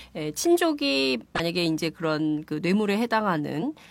에, 친족이 만약에 이제 그런 그 뇌물에 해당하는